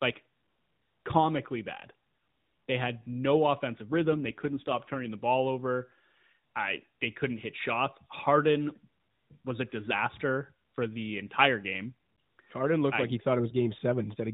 Like comically bad. They had no offensive rhythm. They couldn't stop turning the ball over. I they couldn't hit shots. Harden was a disaster for the entire game. Harden looked I, like he thought it was game 7 instead of